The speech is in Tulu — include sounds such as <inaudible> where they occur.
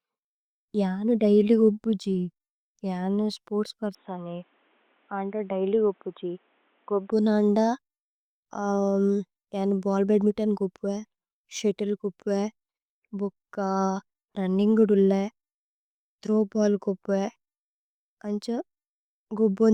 ജാനു ദൈലി ഗുബ്ബു ജി ജാനു സ്പോര്ത്സ്പേര്സോനി അന്ദ। ദൈലി ഗുബ്ബു ജി ഗുബ്ബുന് അന്ദ ജാനു ബല്ല് ബദ്മിന്തോന്। ഗുബ്വേ ശുത്ത്ലേ ഗുബ്വേ ബുക്ക രുന്നിന്ഗു ദുല്ലേ ഥ്രോവ്। ബല്ല് ഗുബ്വേ അന്ഛ <hesitation> ഗുബ്ബോന്